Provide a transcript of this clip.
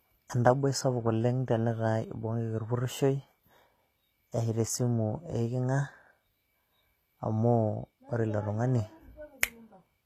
entaboi sapuk oleng' tinitaye orpurishoyoi etaa esimu eeking'a, amu ore ilotung'ani